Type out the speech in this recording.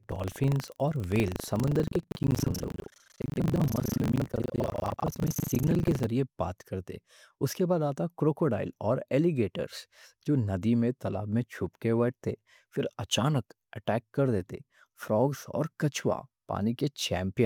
ڈالفینز اور ویل سمندر کے کنگ سمجھو، اگدھم مزے سوئمنگ کرتے اور آپس میں سگنل کے ذریعے بات کرتے۔ اس کے بعد آتے کروکوڈائل اور الیگیٹرز جو ندی میں تالاب میں چھپ کے ویٹھتے، پھر اچانک اٹیک کر دیتے۔ فراگز اور کچھوا پانی کے چیمپیئن،